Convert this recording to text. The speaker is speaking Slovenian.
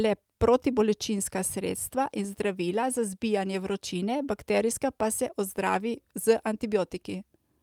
le protibolečinska sredstva in zdravila za zbijanje vročine, bakterijska pa se ozdravi z antibiotiki.